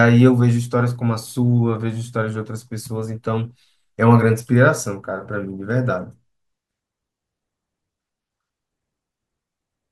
aí eu vejo histórias como a sua, vejo histórias de outras pessoas, então é uma grande inspiração, cara, para mim, de verdade.